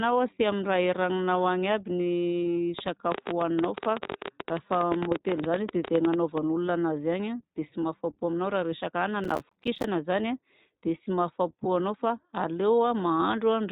ianao tsy amin'ny raha eragninao aby ny sakafo ohaninao. Fa fa amin'ny hotely zany izy dia izay agnanaovin'olona anazy any dia tsy mahafa-po anao. Raha resaka hanina na havokisana zany dia tsy mahafa-po anao fa aleo mahandro